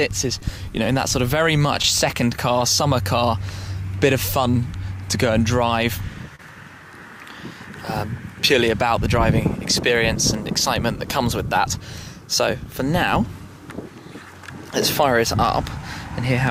sits is, you know, in that sort of very much second car, summer car, bit of fun to go and drive. Um, purely about the driving experience and excitement that comes with that. So for now, let's fire it up and hear how